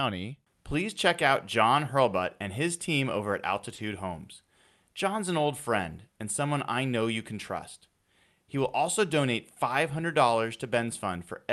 County, please check out John Hurlbut and his team over at Altitude Homes. John's an old friend and someone I know you can trust. He will also donate $500 to Ben's Fund for